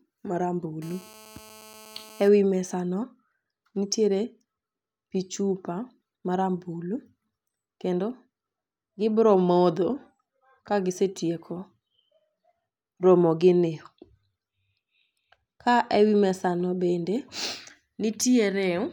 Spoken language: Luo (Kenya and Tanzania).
marambulu. E wi mesa no nitiere pii chupa marambulu kendo gibro modho ka gisetieko romo gini . Ka ewi mesa no bende nitiere